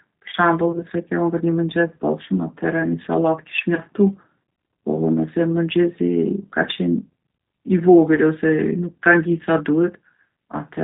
Për shembull nëse ke hongër ni mëngjez t'bollshëm, athere ni sallatë kish mjaftu. Po edhe nëse mengjezi ka qenë i vogël ose nuk t'ka ngi sa duhet, athere